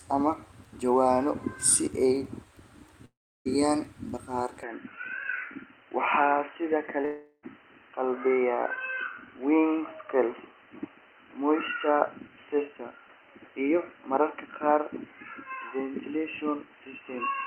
ama jawaano si ay u kaydiyaan. Bakhaarkan waxaa sidoo kale qalabeeyaa weighing scale, moisture tester iyo mararka qaar ventilation system